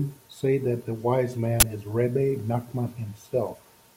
say that the "wise man" is Rebbe Nachman, himself.